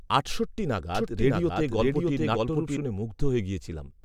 আটষট্টি নাগাদ রেডিয়োতে গল্পটির নাট্যরূপ শুনে মুগ্ধ হয়ে গিয়েছিলাম